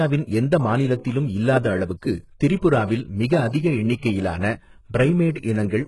எந்த மாநிலத்திலும் இல்லாத அளவுக்கு திரிபுராவில் மிக அதிக எண்ணிக்கையிலான ப்ரைமேட் இனங்கள்